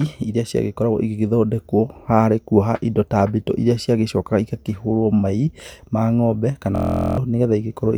ĩrĩa ciagĩkoragwo igĩthondekwo harĩ kuoha indo ta mbito iria ciagĩcokaga igakĩhũrwo mai ma ng'ombe kana nĩgetha igĩkorwo